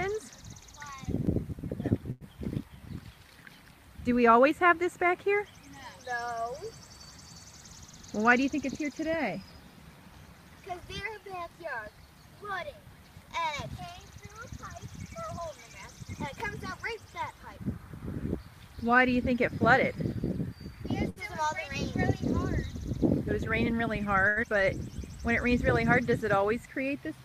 Do we always have this back here? No. Well, why do you think it's here today? Because their backyard flooded. And it came through a pipe, or a hole in the grass, and it comes out right that pipe. Why do you think it flooded? Because it was all raining rain. really hard. It was raining really hard, but when it rains really hard, does it always create this